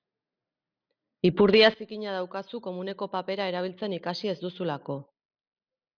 Ipurdia zikina daukazu komuneko papera erabiltzen ikasi ez duzulako.